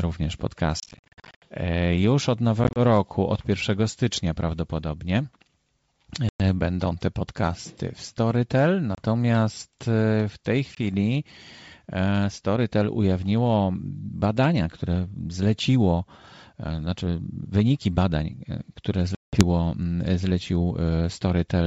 również podcasty. E, już od nowego roku, od 1 stycznia prawdopodobnie, e, będą te podcasty w Storytel, natomiast e, w tej chwili Storytel ujawniło badania, które zleciło, znaczy wyniki badań, które zleciło, mm, zlecił Storytel